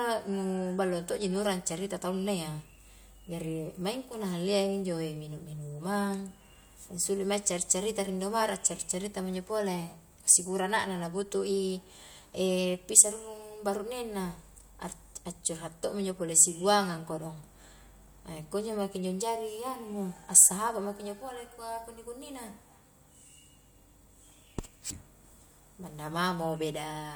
nu ballo to ji ni urang carita taunna iya, jari maingku na halliang injo minu-minumang, sulu mae carita-carita di indomart, carita-carita mi injo pole sikura anakna na butui pisah rurung baru'nengna, arc-accurhat to'mi injo pole sibuangang kodong, kunjo maki injo anjari anumo assahaba' maki injo pole kua kunni-kunni na, manna mamo beda